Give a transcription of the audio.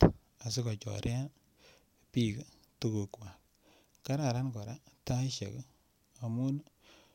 asi kochoren biik tugukwak. Kararan koraa taishek amun